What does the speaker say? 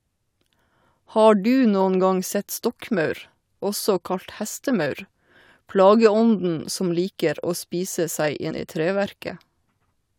Har du noen gang sett stokkmaur, også kalt hestemaur, plageånden som liker å spise seg inn i treverket?